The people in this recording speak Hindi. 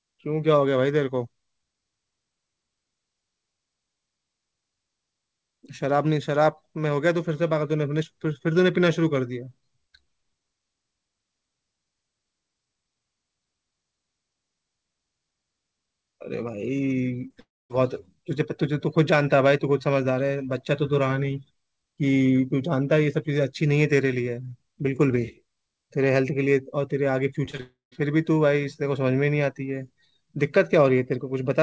क्यों क्या हो गया भाई तेरे को शराब नहीं शराब में हो गया तो फिर से पागल तूने फिर, फिर फिर तूने पीना शुरू कर दिया अरे भाई बहुत तुझे तुझे तू खुद जानता है भाई तू खुद समझदार है बच्चा तो तू रहा नहीं कि तू जानता है ये सब चीजें अच्छी नहीं है तेरे लिए बिल्कुल भी तेरे हेल्थ के लिए और तेरे आगे फ्यूचर फिर भी तू भाई इस तेरे को समझ में नहीं आती है दिक्कत क्या हो रही है तेरे को कुछ बता